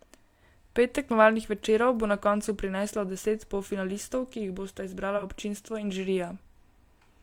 Pet tekmovalnih večerov bo na koncu prineslo deset polfinalistov, ki jih bosta izbrala občinstvo in žirija.